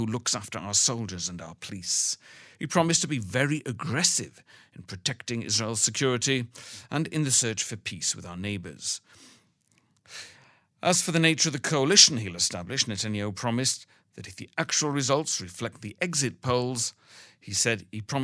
looks after our soldiers and our police. He promised to be very aggressive in protecting Israel's security and in the search for peace with our neighbours. As for the nature of the coalition he'll establish, Netanyahu promised that if the actual results reflect the exit polls, he said he promised